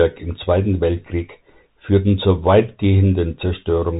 im Zweiten Weltkrieg führten zur weitgehenden Zerstörung